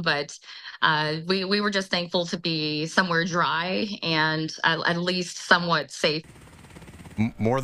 but uh, we we were just thankful to be somewhere dry and at, at least somewhat safe. More